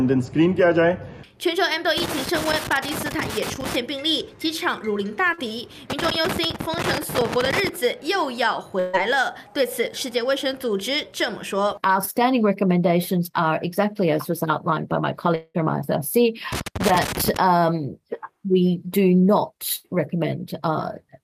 को किया जाए। 全球 M 痘疫情升温，巴基斯坦也出现病例，机场如临大敌，民众忧心，封城锁国的日子又要回来了。对此，世界卫生组织。是这么说：Our standing recommendations are exactly as was outlined by my colleagues IFRC that um, we do not recommend uh,